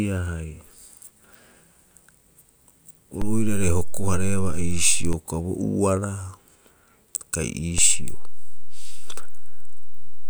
haia, oru oira are hoko- haarebaa iisio uka bo ubara kai iisio.